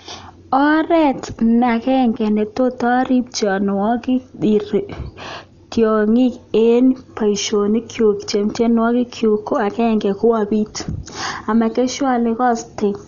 Oret ne agenge ne tot aripchi mionwokik tiongik eng boisionikyu che eng tiongikyu, ko agenge, ko api amekan sure ale kaiste